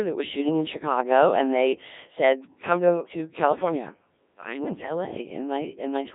that was shooting in Chicago, and they said, come to, to California. I went to LA in my in my